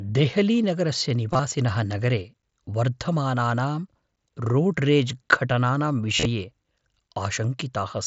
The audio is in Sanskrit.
देहलीनगरस्य निवासिनः नगरे वर्धमानानां रोड् रेज् घटनानां विषये आशङ्किताः